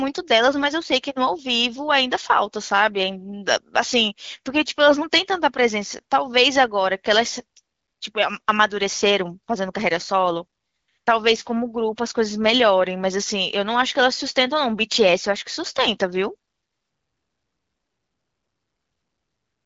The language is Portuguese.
muito delas, mas eu sei que no ao vivo ainda falta, sabe? Ainda, assim, porque, tipo, elas não têm tanta presença. Talvez agora que elas tipo, am- amadureceram fazendo carreira solo. Talvez como grupo as coisas melhorem, mas assim, eu não acho que elas sustentam, não. BTS eu acho que sustenta, viu?